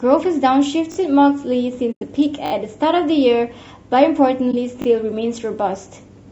growth has downshifted markedly since the peak at the start of the year but importantly still remains robust